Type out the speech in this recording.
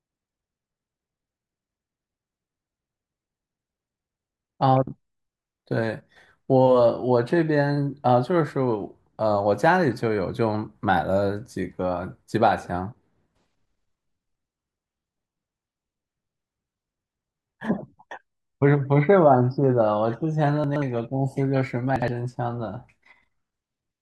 哦对，我我这边啊、呃就是呃，我家里就有，就买了几个几把枪，不是不是玩具的，我之前的那个公司就是卖真枪的，